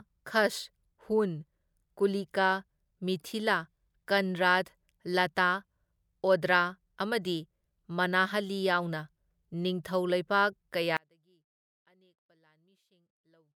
ꯈꯁ, ꯍꯨꯟ, ꯀꯨꯂꯤꯀꯥ, ꯃꯤꯊꯤꯂꯥ, ꯀꯟꯔꯥꯠ, ꯂꯇꯥ, ꯑꯣꯗ꯭ꯔꯥ ꯑꯃꯗꯤ ꯃꯅꯥꯍꯂꯤ ꯌꯥꯎꯅ ꯅꯤꯡꯊꯧ ꯂꯩꯕꯥꯛ ꯀꯌꯥꯗꯒꯤ